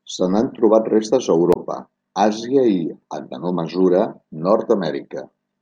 Se n'han trobat restes a Europa, Àsia i, en menor mesura, Nord-amèrica.